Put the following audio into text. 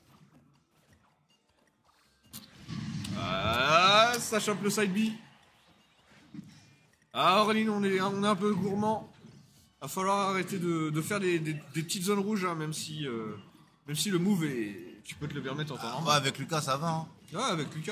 ah, ça chope le side B. Ah, Orlin, on est, on un peu gourmand. Va falloir arrêter de, faire des, petites zones rouges, hein, même si. Euh, même si le move est, tu peux te le permettre en temps normal. avec Lucas, ça va. Hein. Ouais, avec Lucas.